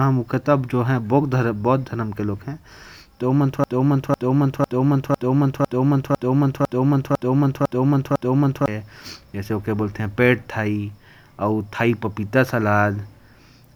करते हैं। हैं यहां के पैड थाई और पपीता सलाद। यहां